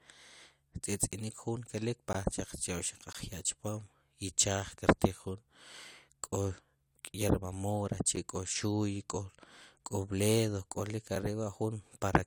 ke tz'inik jun kelik xaq kyoqxaj ya' chpoom ichaaj kir tiij jun, k'o hierba mora, chi' 'o xuuy ik'o k'o bledo, k'olok are' wa' jun para